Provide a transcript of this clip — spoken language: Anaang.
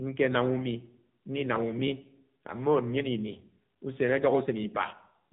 nké nám ùmi ñdinám úmi ámóhó nyéné ini úsén iba,